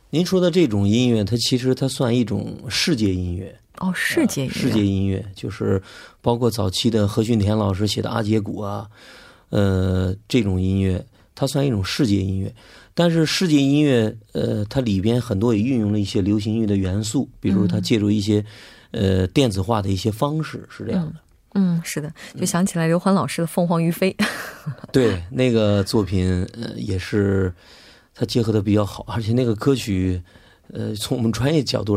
您说的这种音乐，它其实它算一种世界音乐哦，世界音乐，世界音乐就是包括早期的何训田老师写的《阿杰鼓》啊，呃，这种音乐它算一种世界音乐。但是世界音乐，呃，它里边很多也运用了一些流行音乐的元素，比如它借助一些呃电子化的一些方式，是这样的。嗯，是的，就想起来刘欢老师的《凤凰于飞》。对，那个作品也是。他结合的比较好，而且那个歌曲，呃，从我们专业角度